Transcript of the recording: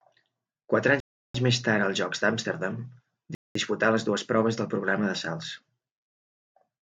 Quatre anys més tard als Jocs d'Amsterdam, disputà les dues proves del programa de salts.